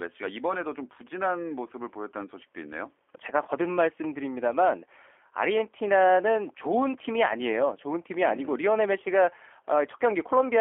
메시가 이번에도 좀 부진한 모습을 보였다는 소식도 있네요. 제가 거듭 말씀드립니다만 아르헨티나는 좋은 팀이 아니에요. 좋은 팀이 아니고 음. 리오네 메시가 어, 첫 경기